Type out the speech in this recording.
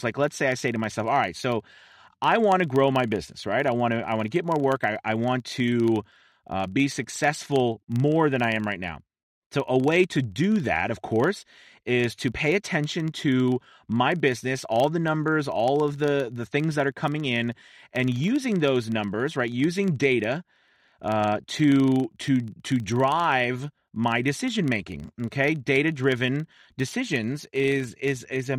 like let's say I say to myself all right so I want to grow my business right I want to I want to get more work I I want to uh, be successful more than I am right now. So, a way to do that, of course, is to pay attention to my business, all the numbers, all of the, the things that are coming in, and using those numbers, right? Using data uh, to to to drive my decision making. Okay, data driven decisions is is is a,